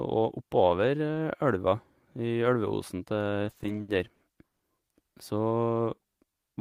oppover elva, i elveosen til Tinn der, så